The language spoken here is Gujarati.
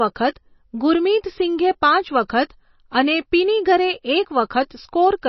વખત , ગુરમિત સિંઘે પાંચ વખત અને પિનિગરે એક વખત સ્કોર